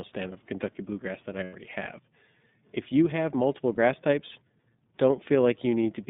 monostand of Kentucky bluegrass that I already have. If you have multiple grass types, don't feel like you need to